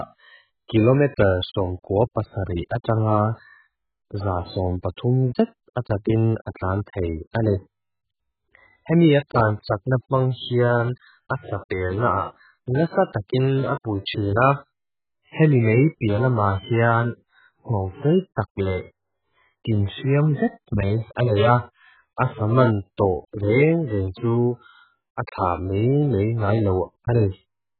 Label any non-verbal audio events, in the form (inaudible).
(hesitation) kilometer somkwo pasari atanga za sompatum zit atakin atlante ani. (hesitation) Hemi atan tsak napang hian asapel nga nasatakin apui china. Hemi me biala ma hian (hesitation) ngawsey tak le. (hesitation) Din siam zit me ania (hesitation) asamang to reng reng du (hesitation) ata me me ai lawak ani.